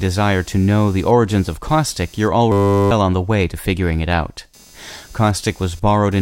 desire to know the origins of caustic, you're already well on the way to figuring it out. Caustic was borrowed